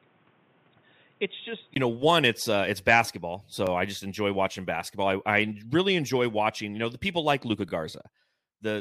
It's just you know one, it's uh, it's basketball, so I just enjoy watching basketball. I, I really enjoy watching. You know, the people like Luka Garza, the